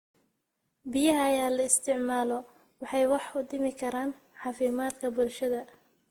Biyaha la isticmaalo waxay wax u dhimi karaan caafimaadka bulshada.